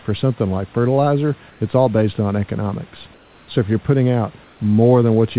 for something like fertilizer, it's all based on economics. So if you're putting out more than what